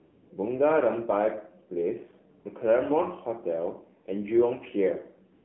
Bunga Rampai Place The Claremont Hotel and Jurong Pier